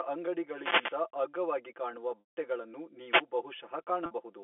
ಅಂಗಡಿಗಳಿಗಿಂತ ಅಗ್ಗವಾಗಿ ಕಾಣುವ ಬಟ್ಟೆಗಳನ್ನು ನೀವು ಬಹುಶಃ ಕಾಣಬಹುದು.